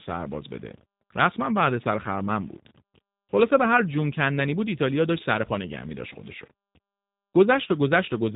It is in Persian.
سرباز بده رسما بعد سر خرمن بود خلاصه به هر جون کندنی بود ایتالیا داشت سرپا نگه داشت خودشو گذشت و گذشت و